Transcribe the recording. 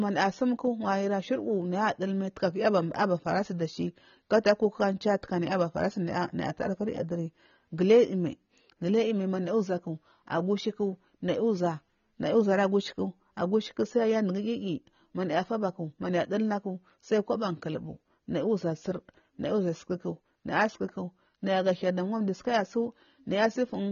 mana asum ku wagajura shidaka naya alumai taga ku nay aba favi asi dachi kunayu atari dufuriya diri gili ayimai amay mai manaya azuwaku. Agushi ku sai aya dugu iyi iyi kulubu. Naya uzuwa tsir naya uzu’a suku naya ga hiya dam ndanu mdu askayasu nayi